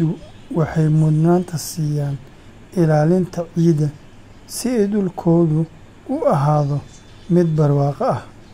waxay mudnaanta siiyaan ilaalinta ciidda si ay dhulkoodu u ahaado mid barwaaqo ah.